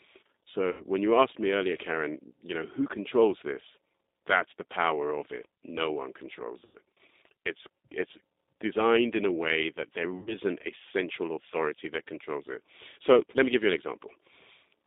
So when you asked me earlier, Karen, you know, who controls this? That's the power of it. No one controls It's it's designed in a way that there isn't a central authority that controls it. So let me give you an example.